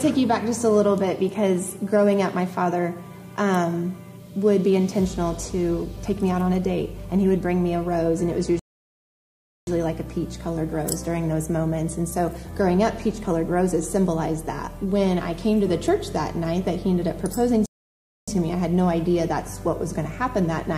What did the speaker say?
take you back just a little bit because growing up, my father um, would be intentional to take me out on a date and he would bring me a rose and it was usually like a peach colored rose during those moments and so growing up peach colored roses symbolized that when i came to the church that night that he ended up proposing to me i had no idea that's what was going to happen that